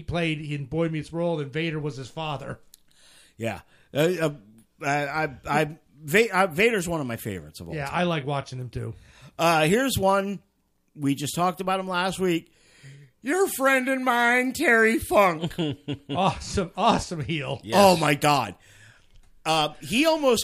played in Boy Meets World, and Vader was his father. Yeah, uh, uh I, I, I, Va- uh, Vader's one of my favorites of all. Yeah, time. I like watching him too. Uh, here's one we just talked about him last week. Your friend and mine, Terry Funk. awesome, awesome heel. Oh yes. Oh my god, uh, he almost